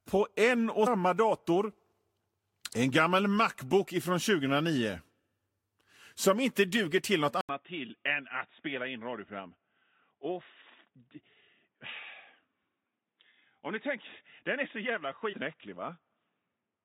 på en och samma dator. En gammal Macbook från 2009 som inte duger till nåt annat till än att spela in radioprogram. Och... Om ni tänker, den är så jävla skiträcklig va?